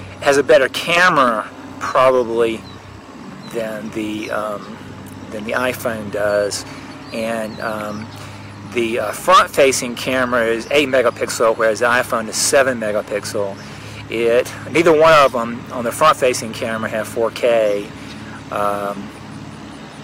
has a better camera, probably, than the um, than the iPhone does, and the uh, front-facing camera is 8 megapixel, whereas the iPhone is 7 megapixel. It neither one of them on the front-facing camera have 4K, um,